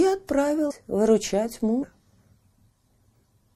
отправилась выручать мужа.